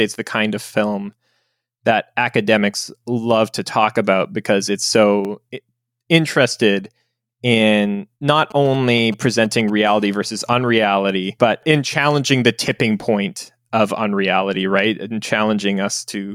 it's the kind of film that academics love to talk about because it's so interested in not only presenting reality versus unreality, but in challenging the tipping point of unreality, right? And challenging us to